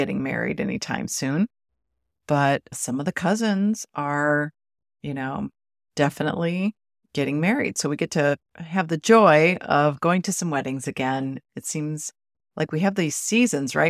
getting married anytime soon, but some of the cousins are, you know, definitely getting married. So we get to have the joy of going to some weddings again. It seems like we have these seasons, right,